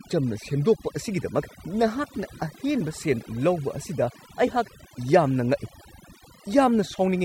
ꯁꯦꯝꯗꯣꯛꯄ ꯑꯁꯤꯒꯤꯗꯃꯛ ꯅꯍꯥꯛꯅ ꯑꯍꯦꯟꯕ ꯁꯦꯟ ꯂꯧꯕ ꯑꯁꯤꯗ ꯑꯩꯍꯥꯛ ꯌꯥꯝꯅ ꯉꯛꯏ ꯫ ꯌꯥꯝꯅ ꯁꯥꯎꯅꯤꯡꯉꯤ